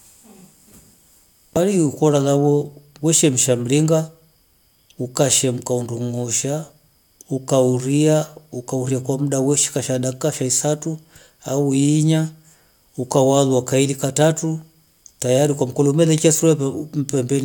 kwani ikoraa ugari weshemsha mringa utashe mka undusha ukaria kwa mda weshika sha dakika isatu au ukauatua kaili katatu tarayi ukalola. umeleka sufuria fo pembeni